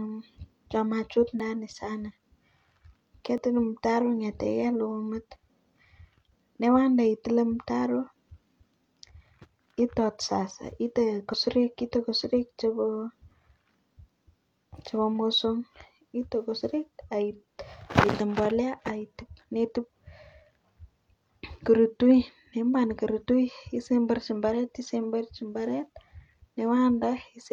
cho machut ndani sana ketil mtaroit konyetegei ndou met newand aitile mtaro itou inde kosirek chebo mosongik tokosorik akinde mbolea akitub yeitub korutui isember mbaret isemberchi mbaret yeiwanda